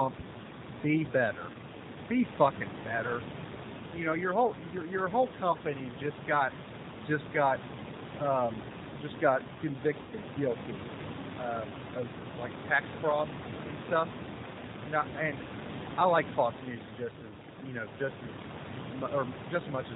be better. Be fucking better. You know, your whole your your whole company just got just got um just got convicted guilty of of like tax fraud and stuff. And I and I like Fox News just as you know, just as the, or just much as